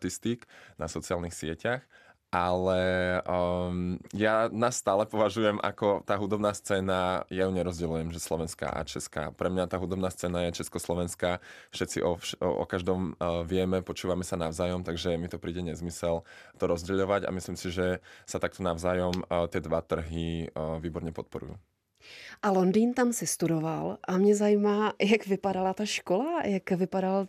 štatistík na sociálnych sieťach ale um, ja nás stále považujem ako tá hudobná scéna, ja ju nerozdeľujem, že slovenská a česká. Pre mňa tá hudobná scéna je československá, všetci o, o, o každom uh, vieme, počúvame sa navzájom, takže mi to príde nezmysel to rozdeľovať a myslím si, že sa takto navzájom uh, tie dva trhy uh, výborne podporujú. A Londýn tam si studoval a mě zajímá, jak vypadala ta škola, jak vypadal